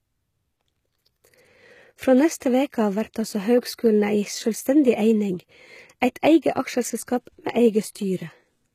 Frå neste veke av vert altså høgskulen ei sjølvstendig eining, eit eige aksjeselskap med eige styre.